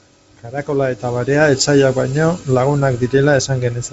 Karakola eta barea etsaiak baino lagunak direla esan genezake.